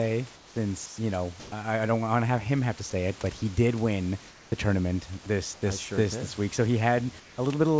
say, since you know, I, I don't want to have him have to say it, but he did win the tournament this this sure this did. this week. So he had a little bit of